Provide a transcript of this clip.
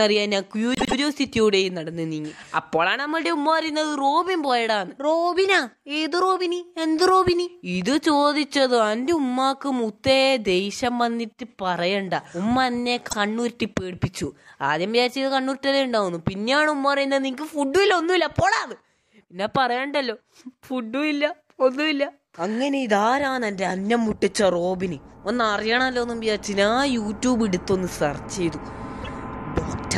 അറിയാൻ ഞാൻ ക്യൂരിയോസിറ്റിയോടെ നടന്ന് നീങ്ങി അപ്പോഴാണ് നമ്മളുടെ ഉമ്മ പറയുന്നത് റോബിൻ പോയടാന്ന് റോബിനാ ഏത് റോബിനി എന്ത് റോബിനി ഇത് ചോദിച്ചത് എൻ്റെ ഉമ്മാക്ക് മുത്തേ ദേഷ്യം വന്നിട്ട് പറയണ്ട ഉമ്മ എന്നെ കണ്ണുരുട്ടി പേടിപ്പിച്ചു ആദ്യം വിചാരിച്ചത് കണ്ണൂർട്ടലേ ഉണ്ടാവുന്നു പിന്നെയാണ് ഉമ്മ പറയുന്നത് നിങ്ങൾക്ക് ഫുഡും ഇല്ല ഒന്നുമില്ല പോടാന്ന് പിന്നെ പറയണ്ടല്ലോ ഫുഡും ഇല്ല ഒന്നുമില്ല അങ്ങനെ ഇതാരാണ് എൻ്റെ അന്നം മുട്ടിച്ച റോബിന് ഒന്ന് അറിയണമല്ലോ എന്നും വിചാരിച്ചു ഞാൻ യൂട്യൂബ് എടുത്തൊന്ന് സെർച്ച് ചെയ്തു ഡോക്ടർ